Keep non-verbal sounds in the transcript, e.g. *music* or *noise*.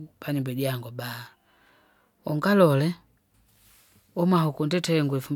panyumba ijangu baa. Ungalole *noise* umwaka ukunditingwa efumbili